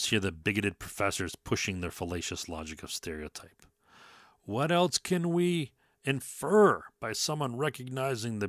hear the bigoted professors pushing their fallacious logic of stereotype. What else can we infer by someone recognizing the